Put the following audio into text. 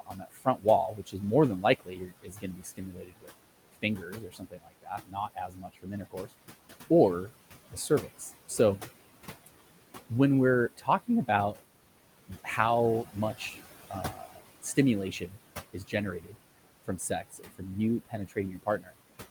on that front wall, which is more than likely is going to be stimulated with fingers or something like that, not as much from intercourse, or the cervix. So when we're talking about how much uh, stimulation is generated from sex and from you penetrating your partner,